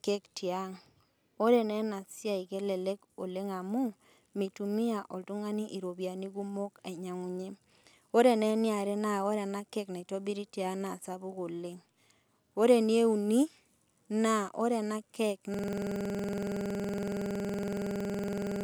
ekeki tiang ore na enasiai kelelek oleng amu mitumia na oltungani ropiyani kumok ainyangunye ore na eniare na keki naitobiri tiang na sapuk oleng ore eneuni ore enakeki